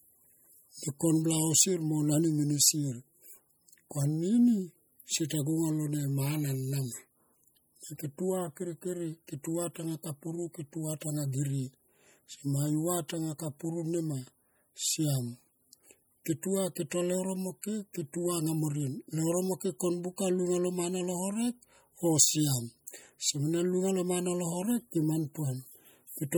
kon bla ohsier mo nani mene sier. Ko anini sita gua lo mana nama ke tua kere kere ke tua taka puru ke tua tanga girie. Seme i va tanga kapuru nema siam. Ke tua ke to leuro mo ke ke tuva mo rien. Leuro mo ke kon buka long mana lol horek oh siam. Sene lunga lo horek ke mantuan ke to